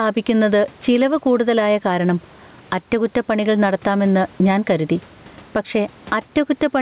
മാറ്റിസ്ഥാപിക്കുന്നത് ചിലവു കൂടുതലായ കാരണം അറ്റകുറ്റപ്പണികൾ നടത്താമെന്ന് ഞാൻ കരുതി, പക്ഷേ അറ്റകുറ്റപ്പണികൾക്കുള്ള